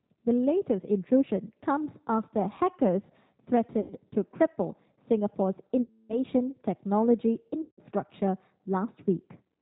the latest intrusion comes after hackers threatened to cripple Singapore's information technology infrastructure last week